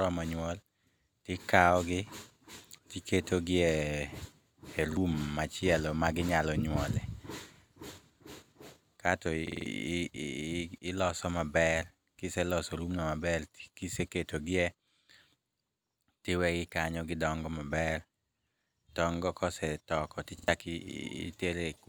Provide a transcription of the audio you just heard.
moromo nyuol, tikawogi tiketogi e room machielo ma ginyalo nywole. Kato iloso maber, kiseloso room no maber, kiseketogie tiwegi kanyo gidongo maber. Tong' go kosetoko tichakitere